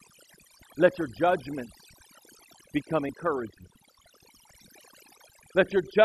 let your judgments become encouragements. Let your